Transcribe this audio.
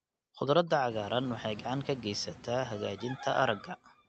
Khudradda cagaaran waxay gacan ka geysataa hagaajinta aragga.